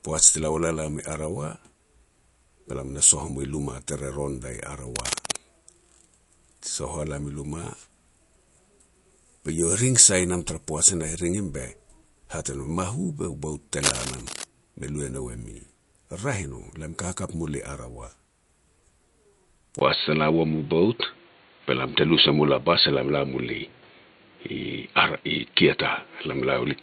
Poaj ti la wal a lam i Arawa, be lam na soh mui luma tere Ronda i Arawa. Ti soh wa lam i luma, be eiau e ring sai nam tara poaj ne heh. Ring im be haj ne no, "Mahu bou bout te la nam, me lu e nou e mi." "Raeh i no, lam ka hakap mul i Arawa." Poaj te la wam u bout be lam te lu se mul a bas be elam e la mul i-i Ara i Kieta, lam la wal i